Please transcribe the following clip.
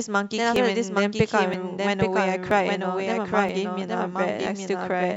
then after that this monkey came and then pick up and went away I cried and all then my mum gave me another bread and I still cry